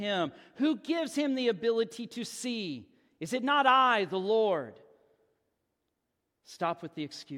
him? Who gives him the ability to see? Is it not I, the Lord? Stop with the